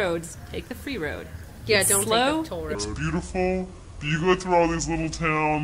roads, take the free road. Yeah, it's don't slow, take the toll road. It's beautiful, but you go through all these little towns